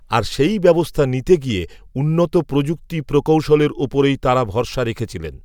আর সেই ব্যবস্থা নিতে গিয়ে উন্নত প্রযুক্তি প্রকৌশলের ওপরেই তাঁরা ভরসা রেখেছিলেন